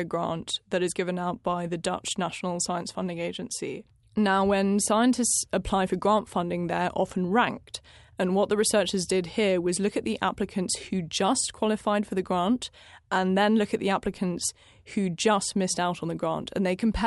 grant that is given out by the Dutch National Science Funding Agency. Now, when scientists apply for grant funding, they're often ranked. And what the researchers did here was look at the applicants who just qualified for the grant and then look at the applicants who just missed out on the grant. And they compared